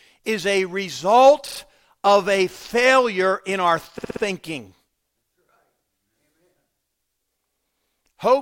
is a result of a failure in our thinking. Hope